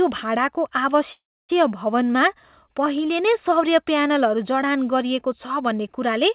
यो भाडाको आवासीय भवनमा पहिले नै सौर्य प्यानलहरू जडान गरिएको छ भन्ने कुराले